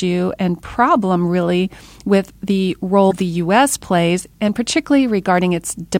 issue and problem really with the role the U.S. plays, and particularly regarding its